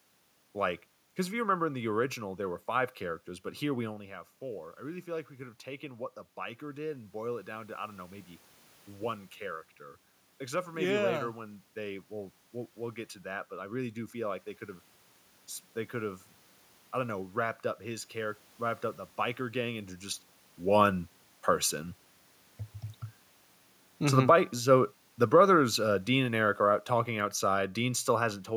like because if you remember in the original there were five characters but here we only have four i really feel like we could have taken what the biker did and boil it down to i don't know maybe one character except for maybe yeah. later when they will we'll, we'll get to that but i really do feel like they could have they could have i don't know wrapped up his character wrapped up the biker gang into just one person Mm-hmm. So the mm-hmm. bike, so the brothers, uh, Dean and Eric, are out talking outside. Dean still hasn't told